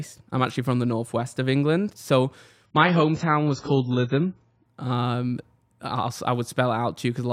I'm actually from the northwest of England. So my hometown was called Lytham. Um, I would spell it out to you because a